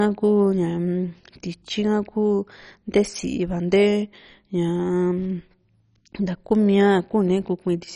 ka, ku ñaa tyityi ha ku, ntee si´va ntee, ñaa-m ntakumia kune kukui tisia